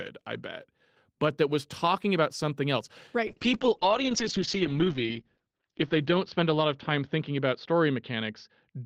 I bet, but that was talking about something else. Right. People audiences who see a movie if they don't spend a lot of time thinking about story mechanics,